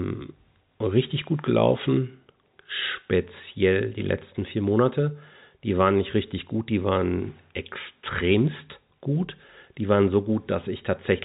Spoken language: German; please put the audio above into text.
richtig gut gelaufen, speziell die letzten vier Monate. Die waren nicht richtig gut, die waren extremst gut. Die waren so gut, dass ich tatsächlich